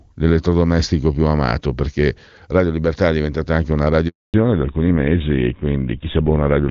l'elettrodomestico più amato, perché Radio Libertà è diventata anche una radiovisione da alcuni mesi e quindi chi si abbona a Radio